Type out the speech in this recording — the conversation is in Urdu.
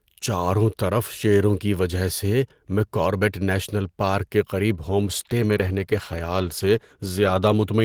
چاروں طرف شیروں کی وجہ سے میں کاربیٹ نیشنل پارک کے قریب ہوم اسٹے میں رہنے کے خیال سے زیادہ مطمئن